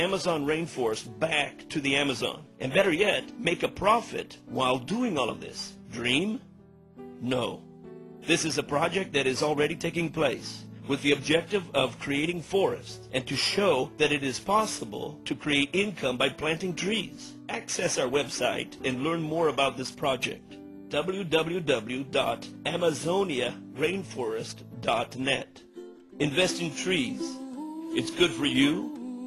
Amazon rainforest back to the Amazon. And better yet, make a profit while doing all of this. Dream? No. This is a project that is already taking place with the objective of creating forests and to show that it is possible to create income by planting trees. Access our website and learn more about this project www.amazoniarainforest.net Invest in trees. It's good for you,